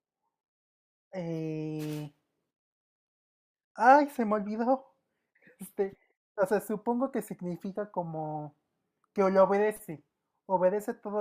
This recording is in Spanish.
eh, Ay, se me olvidó. Este, o sea, supongo que significa como que lo obedece. Obedece todo